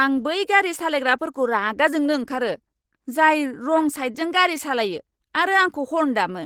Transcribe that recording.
आं बै गारि सालायग्राफोरखौ रागा जोंनो ओंखारो, जाय रं साइदजों गारि सालायो आरो आंखौ हर्न दामो।